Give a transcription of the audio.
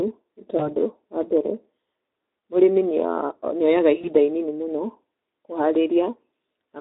tondũ, wa mbere, mũrĩmi nĩoyaga ihinda inini mũno kũharĩria, na